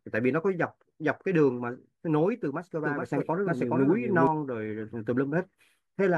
tại vì nó có dọc dọc cái đường mà nối từ Moscow và Saint có rất là nhiều núi non rồi tùm lum hết thế là